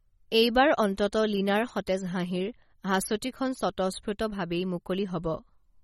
এইবাৰ অন্তত লীনাৰ সতেজ হাঁহিৰ হাঁচতিখন স্বতঃস্ফুত ভাৱেই মুকলি হব